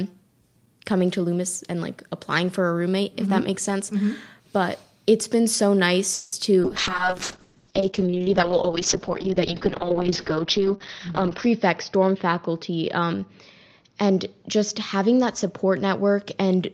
coming to Loomis and like applying for a roommate if mm-hmm. that makes sense. Mm-hmm. But it's been so nice to have a community that will always support you that you can always go to, mm-hmm. um, prefects, dorm faculty, um, and just having that support network and